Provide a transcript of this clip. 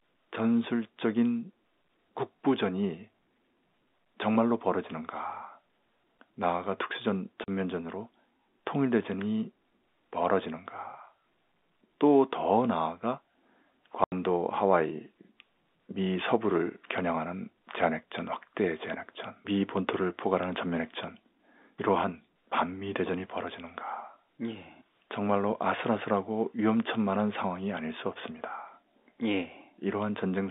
전술적인 국부전이 정말로 벌어지는가 나아가 특수전 전면전으로 통일대전이 벌어지는가. 또 더 나아가 괌도 하와이 미 서부를 겨냥하는 제한핵전, 확대 제한핵전, 미 본토를 포괄하는 전면핵전, 이러한 반미 대전이 벌어지는가. 예. 정말로 아슬아슬하고 위험천만한 상황이 아닐 수 없습니다. 예. 이러한 전쟁